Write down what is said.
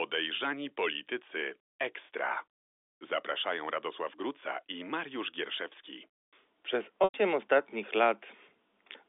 Podejrzani politycy ekstra. Zapraszają Radosław Gruca i Mariusz Gierszewski. Przez osiem ostatnich lat